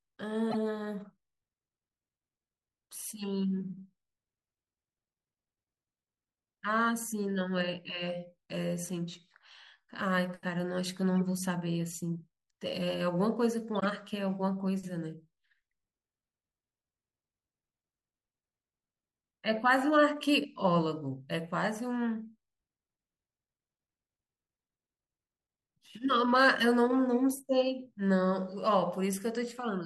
Ah, sim. Ah, sim, não, é, é, é científico. Ai, cara, eu não acho que eu não vou saber, assim. É alguma coisa com arque, é alguma coisa, né? É quase um arqueólogo, é quase um... Não, mas eu não, não sei, não. Ó, por isso que eu tô te falando,